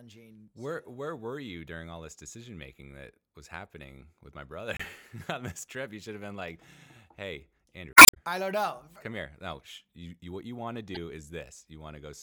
challenging. Where where were you during all this decision making that was happening with my brother on this trip? You should have been like, "Hey, Andrew, I don't know. Come here. No, sh- you, you, what you want to do is this. You want to go